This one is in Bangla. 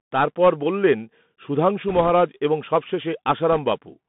তার পর বললেন, সুধাংশু মহারাজ, এবং সবশেষে, আসারাম বাপু